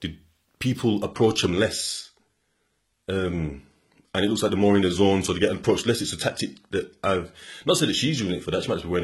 the people approach them less, um, and it looks like they're more in the zone, so they get approached less. It's a tactic that I've not said that she's using it for that. She might be wearing